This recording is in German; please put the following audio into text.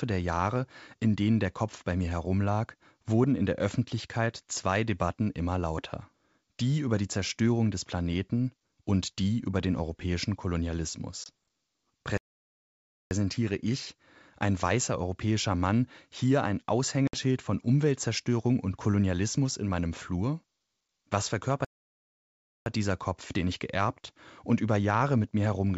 der Jahre, in denen der Kopf bei mir herumlag, wurden in der Öffentlichkeit zwei Debatten immer lauter. Die über die Zerstörung des Planeten und die über den europäischen Kolonialismus. Präsentiere ich, ein weißer europäischer Mann, hier ein Aushängeschild von Umweltzerstörung und Kolonialismus in meinem Flur? Was verkörpert dieser Kopf, den ich geerbt und über Jahre mit mir